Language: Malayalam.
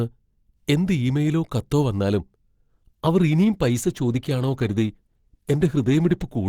എന്ത് ഇമെയിലോ കത്തോ വന്നാലും, അവർ ഇനീം പൈസ ചോദിക്ക്യാണോ കരുതി എന്റെ ഹൃദയമിടിപ്പ് കൂടും.